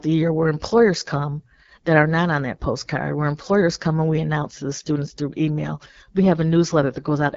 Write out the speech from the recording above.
the year where employers come that are not on that postcard where employers come and we announce to the students through email we have a newsletter that goes out